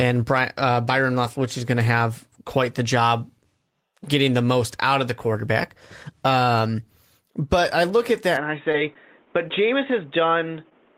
and Bry- uh, Byron Leftwich is going to have quite the job getting the most out of the quarterback. Um, but I look at that and I say, but Jameis has done,